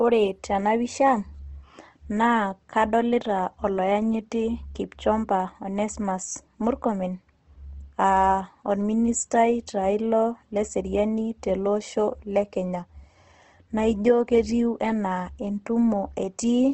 ore tena pisha naa kadolita oloyenyiti Kipchumba onesmus murkomen aa orministai taa ilo leseriani tele osho le kenya naijo ketiu enaa entumo etii